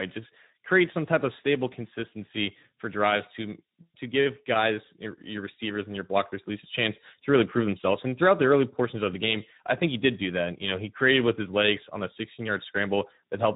Just create some type of stable consistency for drives to to give guys your, your, receivers and your blockers at least a chance to really prove themselves. And throughout the early portions of the game, I think he did do that. You know, he created with his legs on a 16 yard scramble that helped